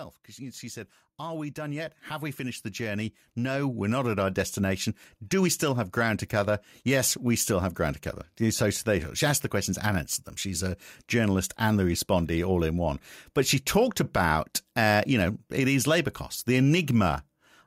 Because she, she said, "Are we done yet? Have we finished the journey? No, we're not at our destination. Do we still have ground to cover? Yes, we still have ground to cover." So, so they, she asked the questions and answered them. She's a journalist and the respondee all in one. But she talked about, uh, you know, it is labour costs, the enigma